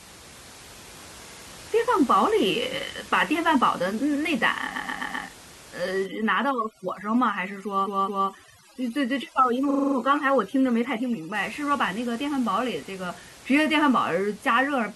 电饭煲里把电饭煲的内胆，呃，拿到火上吗？还是说，这、这、这这块儿因为我刚才我听着没太听明白，是说把那个电饭煲里这个直接电饭煲儿加热